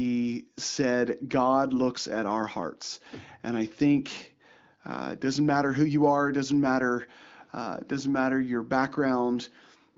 he said, God looks at our hearts. And I think uh, it doesn't matter who you are, it doesn't matter, uh, doesn't matter your background